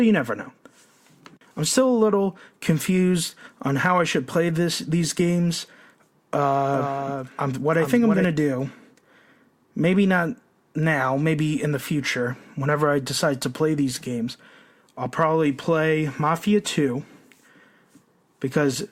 you never know. I'm still a little confused on how I should play this these games. Uh, I'm, what I think I'm gonna do, maybe not now, maybe in the future, whenever I decide to play these games, I'll probably play Mafia 2 because